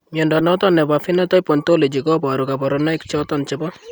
Mnyondo noton nebo Phenotype Ontology koboru kabarunaik choton chebo